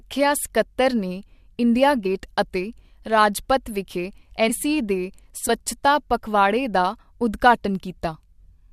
ਰੱਖਿਆ ਸਕੱਤਰ ਨੇ ਇੰਡੀਆ ਗੇਟ ਅਤੇ ਰਾਜਪਥ ਵਿਖੇ ਐਨਸੀਸੀ ਦੇ ਸਵੱਛਤਾ ਪਖਵਾੜੇ ਦਾ ਉਦਘਾਟਨ ਕੀਤਾ।